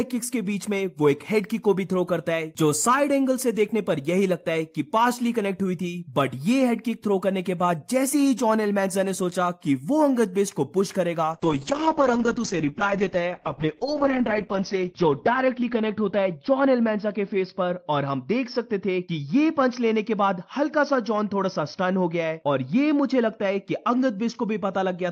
leg kicks के बीच में वो एक हेड किक को भी थ्रो करता है जो साइड एंगल से देखने पर यही लगता है कि पार्शली कनेक्ट हुई थी बट ये हेड किक थ्रो करने के बाद जैसे ही जॉन एलमेंसा ने सोचा कि वो अंगत बेस्ट को पुश करेगा तो यहाँ पर अंगत उसे रिप्लाई देता है अपने ओवर हैंड राइट पंच से जो डायरेक्टली कनेक्ट होता है जॉन एलमेंसा के फेस पर और हम देख सकते थे कि ये पंच लेने के बाद हल्का सा जॉन थोड़ा सा स्टन हो गया है और ये मुझे लगता है कि अंगद बिस्ट को भी पता लग गया